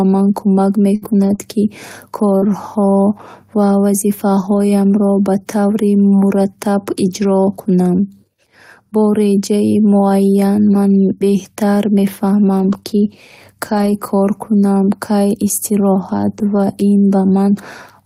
ман кумак мекунад, ки корҳо ва вазифаҳоямро ба таври мураттаб иҷро кунам. Бо реҷаи муайян ман беҳтар мефаҳмам, ки кай кор кунам, кай истироҳат, ва ин ба ман